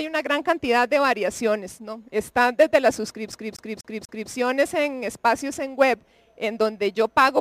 una gran cantidad de variaciones, ¿no? Están desde las suscripciones en espacios en web, en donde yo pago